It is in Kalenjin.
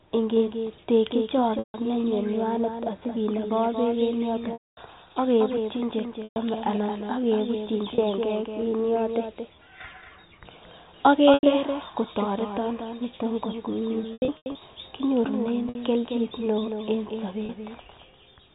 ingetekyi choget ne nenywanet asi kinogu beek en yoton ak kebutyi che kyome anan ak kebutyin chengek en yoton. Ogere kotoreton niton mising kinyorunen kelchin neo en sobet.